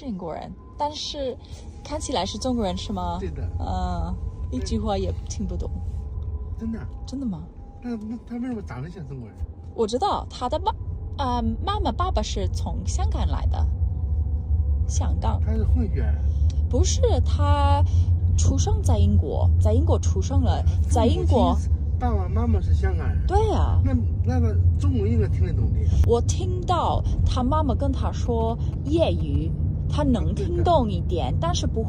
英国人。但是，看起来是中国人是吗？对的。嗯，一句话也听不懂。真的？真的吗？那那他为什么长得像中国人？我知道他的爸啊，妈妈、爸爸是从香港来的。香港？他是混血。不是，他出生在英国，在英国出生了。在英国。爸爸妈妈是香港人。对呀。那那个中文应该听得懂的。我听到他妈妈跟他说粤语。他能听懂一点，但是不